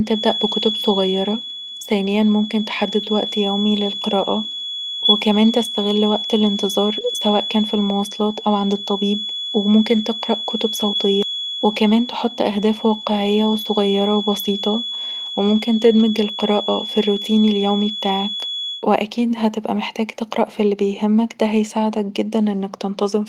تبدأ بكتب صغيرة، ثانيا ممكن تحدد وقت يومي للقراءة وكمان تستغل وقت الانتظار سواء كان في المواصلات او عند الطبيب وممكن تقرأ كتب صوتيه وكمان تحط اهداف واقعيه وصغيرة وبسيطه وممكن تدمج القراءة في الروتين اليومي بتاعك واكيد هتبقي محتاج تقرأ في اللي يهمك دا هيساعدك جدا تنتظم